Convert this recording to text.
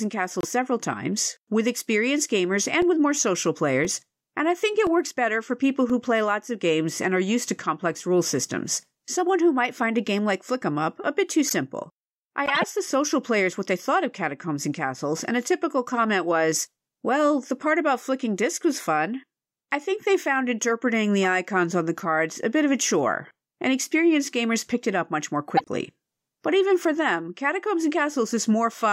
and Castles several times, with experienced gamers and with more social players, and I think it works better for people who play lots of games and are used to complex rule systems. Someone who might find a game like Flick 'em Up a bit too simple. I asked the social players what they thought of Catacombs and Castles, and a typical comment was, Well, the part about flicking discs was fun. I think they found interpreting the icons on the cards a bit of a chore, and experienced gamers picked it up much more quickly. But even for them, Catacombs and Castles is more fun